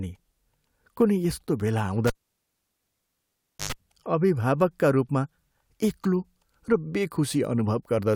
कुनै यस्तो बेला आउँदछ अभिभावकका रूपमा एक्लो र बेखुसी अनुभव गर्दछौँ।